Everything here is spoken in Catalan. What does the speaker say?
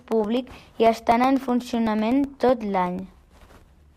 públic i estan en funcionament tot l'any.